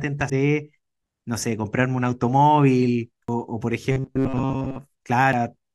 tentación de, no sé, comprarme un automóvil o, o, por ejemplo, claro, sea,